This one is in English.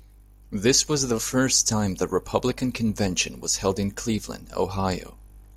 This was the first time the Republican Convention was held in Cleveland, Ohio.